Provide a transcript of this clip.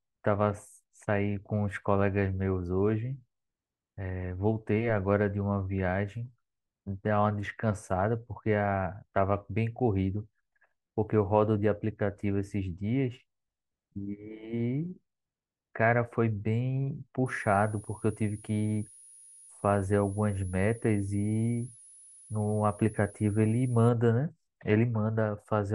tava s- saí com os colegas meus hoje. é, voltei agora de uma viagem, dar uma descansada porque a, tava bem corrido, porque eu rodo de aplicativo esses dias e cara, foi bem puxado porque eu tive que fazer algumas metas e no aplicativo ele manda, né? Ele manda fazer